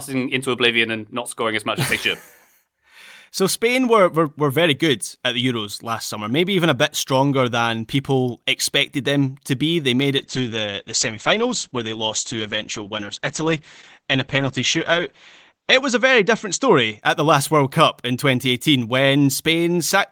passing into oblivion and not scoring as much as they should. So Spain were, were, were very good at the Euros last summer, maybe even a bit stronger than people expected them to be. They made it to the, the semi finals, where they lost to eventual winners Italy in a penalty shootout. It was a very different story at the last World Cup in 2018 when Spain sacked